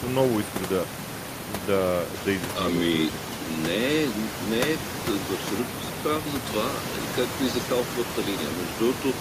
ново, исках да, да, да изясня ами, в случая. Не, е, не, е, абсолютно си прав за това, както и за халфовата линия. Между другото,